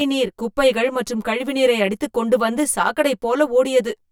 மழைநீர் குப்பைகள் மற்றும் கழிவுநீரை அடித்துக் கொண்டு வந்து சாக்கடை போல ஓடியது